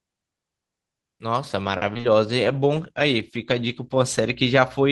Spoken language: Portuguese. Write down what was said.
Nossa, maravilhosa. E É bom. Aí, fica a dica pra uma série que já foi,